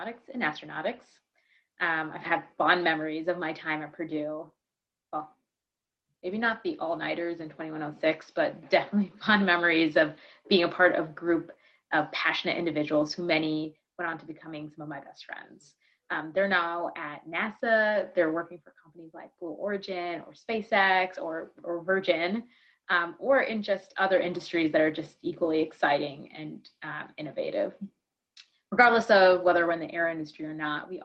Aeronautics and Astronautics. Um, I've had fond memories of my time at Purdue. Well, maybe not the all nighters in 2106, but definitely fond memories of being a part of a group of passionate individuals who many went on to becoming some of my best friends. Um, they're now at NASA. They're working for companies like Blue Origin or SpaceX or, or Virgin, um, or in just other industries that are just equally exciting and um, innovative. Regardless of whether we're in the air industry or not, we